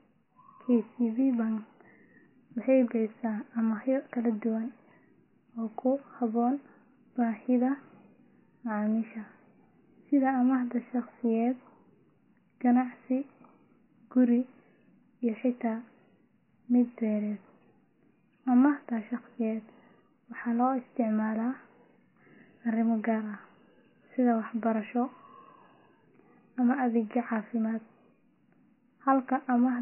KCB Bank waxay bixisaa amaahyo kala duwan oo ku habboon baahiyaha macaamiisha, sida amaahda shaqsiyeed, ganacsi, guri iyo xitaa mid beereed. Amaahda shaqsiyeed waxaa loo isticmaalaa arrimo gaar ah sida waxbarasho ama adeegyo caafimaad, halka amaahda